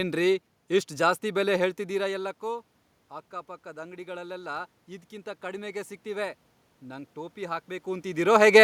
ಏನ್ರಿ ಇಷ್ಟ್ ಜಾಸ್ತಿ ಬೆಲೆ ಹೇಳ್ತಿದೀರ ಎಲ್ಲಕ್ಕೂ! ಅಕ್ಕಪಕ್ಕದ್ ಅಂಗ್ಡಿಗಳಲ್ಲೆಲ್ಲ ಇದ್ಕಿಂತ ಕಡ್ಮೆಗೇ ಸಿಗ್ತಿವೆ. ನಂಗ್ ಟೋಪಿ ಹಾಕ್ಬೇಕೂಂತಿದೀರೋ ಹೇಗೆ?